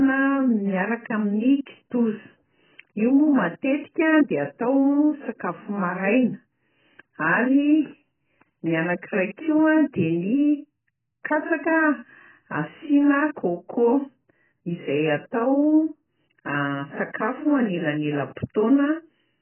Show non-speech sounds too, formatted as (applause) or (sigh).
miaraka amin'ny kitoza, io moa matetika de atao sakafo maraina ary ny anankiray koa de ny katsaka asiana coco izay atao (hesitation) sakafo anelanelam-potoana